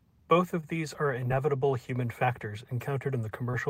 Both of these are inevitable human factors encountered in the commercial